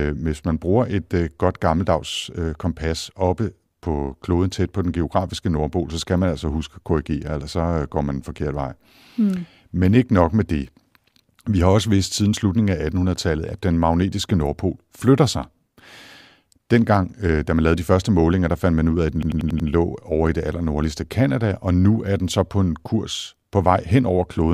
øh, hvis man bruger et øh, godt gammeldags øh, kompas oppe på kloden tæt på den geografiske nordpol, så skal man altså huske at korrigere, eller så øh, går man en forkert vej. Mm. Men ikke nok med det. Vi har også vidst siden slutningen af 1800-tallet, at den magnetiske nordpol flytter sig. Dengang, øh, da man lavede de første målinger, der fandt man ud af, at den lå over i det allernordligste Kanada, og nu er den så på en kurs på vej hen over kloden